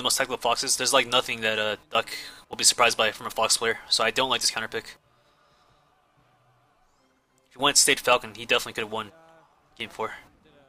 the most technical foxes, there's like nothing that uh, Duck will be surprised by from a fox player, so I don't like this counter pick. If he went State Falcon, he definitely could have won Game 4.